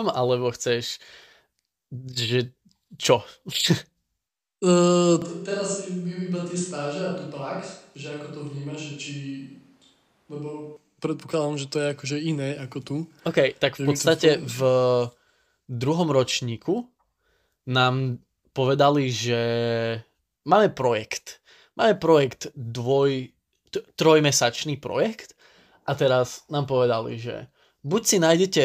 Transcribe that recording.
alebo chceš že čo? uh, t- teraz iba tie stáže a tu prax, že ako to vnímaš, že či... Lebo predpokladám, že to je akože iné ako tu. OK, tak v podstate v druhom ročníku nám povedali, že máme projekt. Máme projekt dvoj, t- trojmesačný projekt a teraz nám povedali, že buď si nájdete